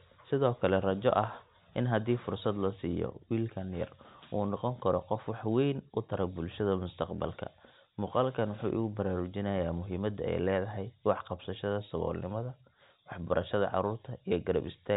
sidoo kale rajo ah in haddii fursad la siiyo, wiilkan yar uu noqon karo qof wax weyn u tara bulshada mustaqbalka. Muuqaalkan wuxuu igu baraarujinayaa muhiimada ay leedahay wax ka qabashada saboolnimada, waxbarashada caruurta, iyo garab istaagga